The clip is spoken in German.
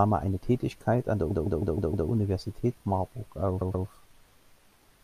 nahm er eine Tätigkeit an der Universität Marburg auf.